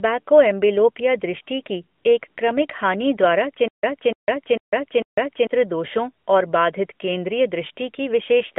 tobacco amblyopia दृष्टि की एक क्रमिक हानि द्वारा क्षेत्र दोषों और बाधित केंद्रीय दृष्टि की विशेषता